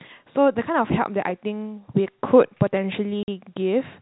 so the kind of help that I think we could potentially give